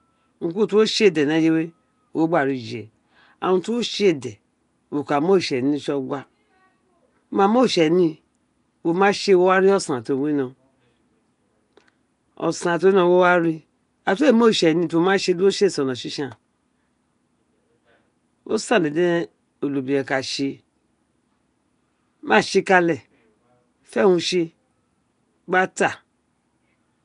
arunku urun tr uwo tse de ní eyewe owun uwo gba ri je urun tr uwo tsé de wo ka mí oritse ni tsiogua wo ma mì oritse ni di uwo tsè son tsitsian ọsan dé giń onobiren ka tsi éè ma tsikale fe urun tsi gba ta